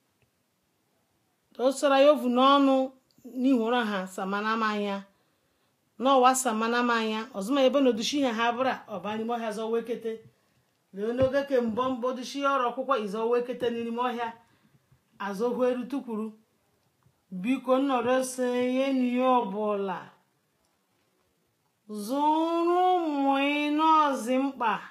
ovoi surron nornu nu ela ikwerre samanam ayan ozioma yabe na dosi ya zen wor eketal lela nu mbum bo do si oro okuku izen wor ektal nurimohia izen wa eriri tukurum biko nono rusi zon ozi kpa